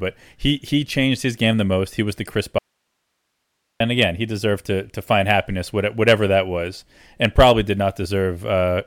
but he he changed his game the most. He was the Chris Bosh and again, he deserved to to find happiness, whatever that was, and probably did not deserve uh,